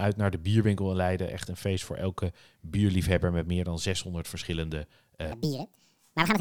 uit naar de bierwinkel in Leiden. Echt een feest voor elke bierliefhebber met meer dan 600 verschillende bieren. Maar we gaan het